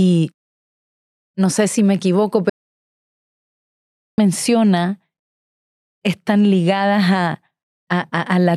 Y no sé si me equivoco, menciona están ligadas a, la